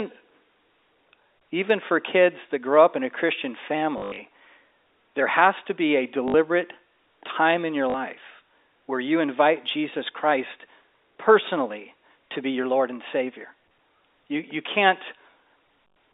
even for kids that grow up in a Christian family, there has to be a deliberate time in your life where you invite Jesus Christ personally to be your Lord and Savior. You, you, can't,